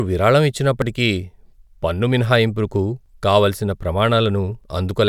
విరాళం ఇచ్చినప్పటికీ, పన్ను మినహాయింపుకు కావలసిన ప్రమాణాలను